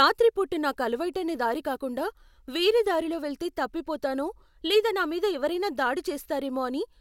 రాత్రి పూట నాకు అలవాటైన దారి కాకుండా వేరే దారిలో వెళ్తే తప్పిపోతానో లేదా నామీద ఎవరైనా దాడి చేస్తారేమో అని